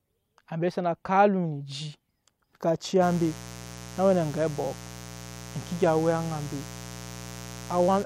ambe sana kap a lum ne eji ka uya ambe na we na ange abɔk a